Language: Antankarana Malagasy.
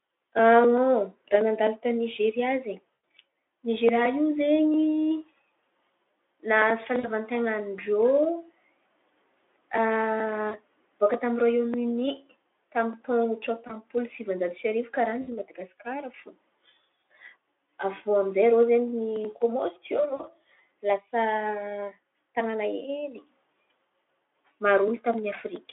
Raha nandalo ta Nizeria izen̈y, Nizeria iô zen̈y, nahazo fahaleovanten̈an-drô baka tamin’ny Rôiômonia tamin’ny tôn̈o tsôta-polo sivan-jato sy arivo karàn’i Madagasikara fo. Avô amizay irô izen̈y kômansy teo irô lasa tan̈àna hely maro olo tamin’ny Afrika.